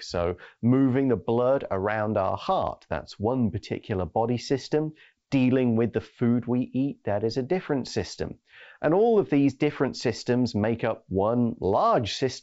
So moving the blood around our heart, that's one particular body system. Dealing with the food we eat, that is a different system. And all of these different systems make up one large system,